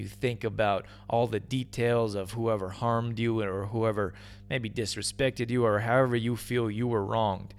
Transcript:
you think about all the details of whoever harmed you or whoever maybe disrespected you or however you feel you were wronged